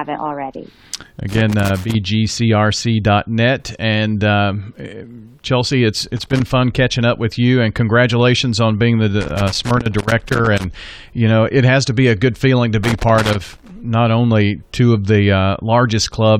haven't already. Again, uh, bgcrc.net. And um, Chelsea, it's it's been fun catching up with you, and congratulations on being the uh, Smyrna director. And you know, it has to be a good feeling to be part of not only two of the uh, largest clubs